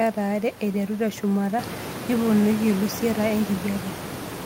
kat are aiteru teshumata, niponiki ilusieta enkijape.